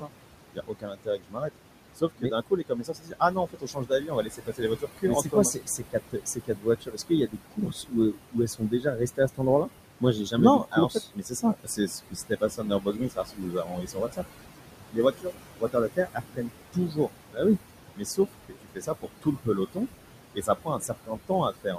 pas. Il n'y a aucun intérêt que je m'arrête. Sauf que d'un coup, les commissaires se disent Ah non, en fait, on change d'avis, on va laisser passer les voitures que mais C'est quoi ces, quatre, voitures Est-ce qu'il y a des courses où, où elles sont déjà restées à cet endroit-là moi, j'ai jamais non, vu mais c'est ça. C'est ce qui s'était passé en Nürburgring, c'est l'article que je vous ai envoyé sur WhatsApp. Les voitures retardataires, elles reprennent toujours. Bah oui. Mais sauf que tu fais ça pour tout le peloton et ça prend un certain temps à faire